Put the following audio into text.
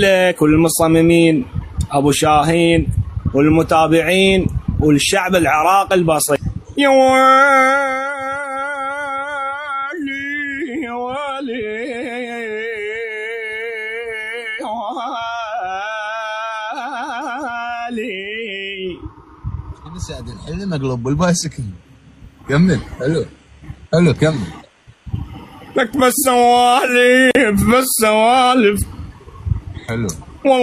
لك وللمصممين ابو شاهين والمتابعين والشعب العراقي البسيط يا ويلي يا ويلي علي احنا سعد الحين مقلوب بالبايسكل كمل حلو حلو كمل لك بس بالسوالف حلو والله